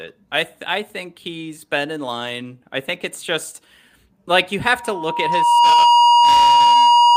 it. I th- I think he's been in line. I think it's just like you have to look at his stuff and